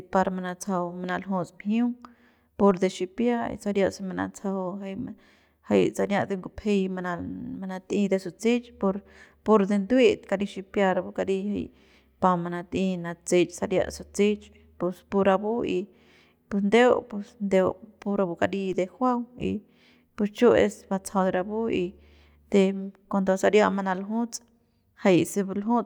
par manatsajau manljuts mjiung pur de xipia y saria se manatsajau jay sania de ngupjey ma manat'ey de sutseich po pur de nduet kari xipia rapu kari pa manat'ey natse'ech saria suthe'eich pus pur rapu y pus ndeu ndeu pur rapu kari de juaung y pus chu es batsajau de rapu y de cuando saria manaljuts jay se ljuts